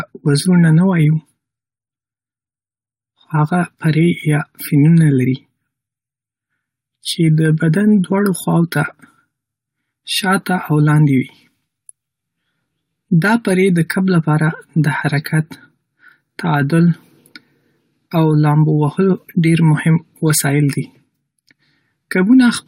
وزرونه نه وایو، خو هغه پَرې یا فِنونه لري، چې د بدن دواړو خواوو ته، شاته، او لاندې وي. دا پَرې د کب لپاره د حرکت، تعادل، او لامبو وهلو ډېر مهم وسایل دي. کبونه خپل